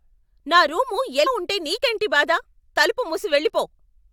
నా రూము ఎలా ఉంటే నీకేంటి బాధ? తలుపు మూసి వెళ్ళిపో.